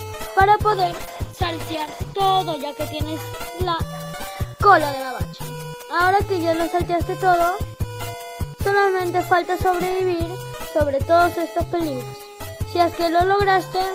para poder saltear todo ya que tienes la cola de la bacha. Ahora que ya lo salteaste todo, solamente falta sobrevivir sobre todos estos peligros. Si es que lo lograste,